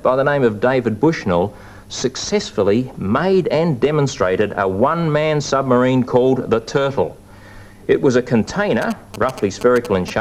by the name of David Bushnell successfully made and demonstrated a one-man submarine called the Turtle. It was a container, roughly spherical in shape,